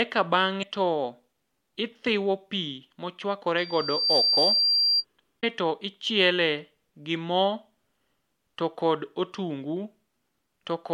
Eka bang'e to ithiwo pi mochwakore godo oko, aeto ichiele gi mo to kod otungu to